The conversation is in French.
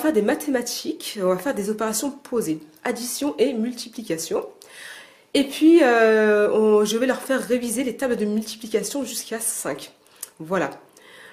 faire des mathématiques, on va faire des opérations posées, addition et multiplication. Et puis, euh, je vais leur faire réviser les tables de multiplication jusqu'à 5. Voilà.